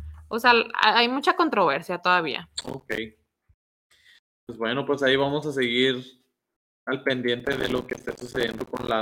O sea, hay mucha controversia todavía. Ok. Pues bueno, pues ahí vamos a seguir al pendiente de lo que esté sucediendo con